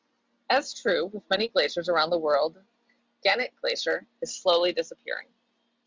As is true with many glaciers around the world, Gannett Glacier is slowly disappearing.